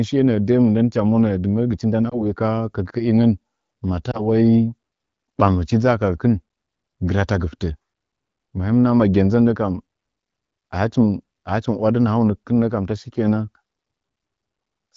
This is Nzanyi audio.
shuye nəə moni mɨndən dɨməə nggichi ndanna wuye ka kəkəꞌingən matada wa ɓuməchi ni ngaa ga gəkin gratagɨ fɨtə, a hin nahan ma gənnʒə nəlam a hichi hichi nggədə nahawkɨn ta shikənan,